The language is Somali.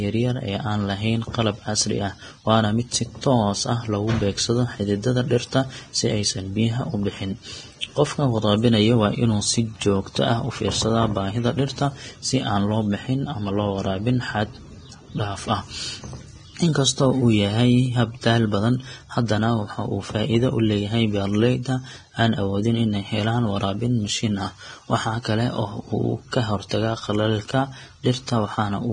yaryar ee aan lahayn qalab casri ah, waana mid si toos ah loogu beegsado xididdada dhirta si aysan biyaha u bixin. Qofka waraabinaya waa inuu si joogto ah u fiirsadaa baahida dhirta si aan loo bixin ama loo waraabin xad dhaaf ah. Inkastoo uu yahay hab daal badan, haddana waxa uu faa’iido u leeyahay beeraleyda aan awoodin in ay helaan waraabin mashiin ah. Waxa kale oo uu ka hortagaa qallaylka dhirta waxaana uu